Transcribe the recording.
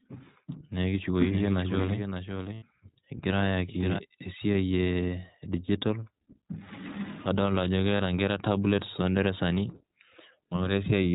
nekishukoki ake enashe oleng egira ayaki esiai eh digital kadolta ajo keeta inkera tablets tonderasani mokure esiai